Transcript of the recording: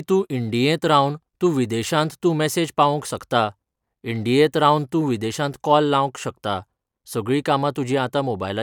तूं इंडियेंत रावन तूं विदेशांत तूं मॅसेज पावोवंक शकता, इंडियेंत रावन तूं विदेशांत कॉल लावंक शकता सगळीं कामां तुजीं आतां मोबायलाचेरच